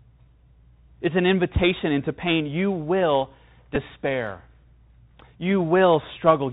It's an invitation into pain. You will despair. You will struggle.